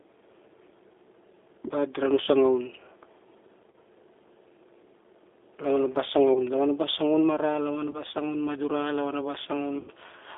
dura na sangaun lavanabas sangaun lava nabas sangaun ma ra lavanabas sangaun ma dura lavanabas sangaun